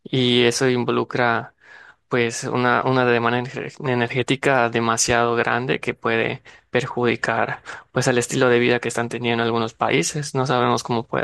Y eso involucra, pues, una, una demanda ener- energética demasiado grande que puede perjudicar, pues, al estilo de vida que están teniendo algunos países. No sabemos cómo pueda